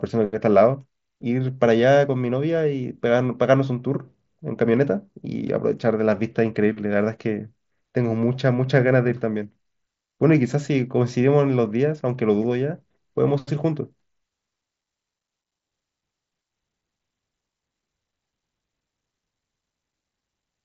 persona que está al lado, ir para allá con mi novia y pegar- pagarnos un tour en camioneta y aprovechar de las vistas increíbles. La verdad es que tengo muchas, muchas ganas de ir también. Bueno, y quizás si coincidimos en los días, aunque lo dudo ya, podemos ir juntos.